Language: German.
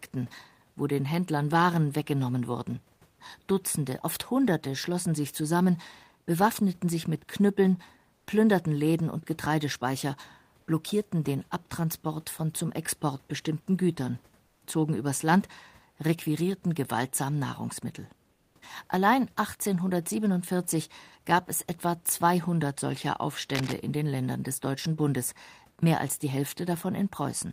Märkten, wo den Händlern Waren weggenommen wurden. Dutzende, oft Hunderte schlossen sich zusammen, bewaffneten sich mit Knüppeln, plünderten Läden und Getreidespeicher, blockierten den Abtransport von zum Export bestimmten Gütern, zogen übers Land, requirierten gewaltsam Nahrungsmittel. Allein 1847 gab es etwa 200 solcher Aufstände in den Ländern des Deutschen Bundes, mehr als die Hälfte davon in Preußen.